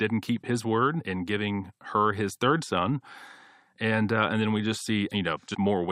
didn't keep his word in giving her his third son, and uh, and then we just see you know just more